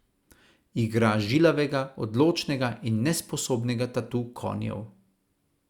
Igra žilavega, odločnega in nesposobnega tatu konjev.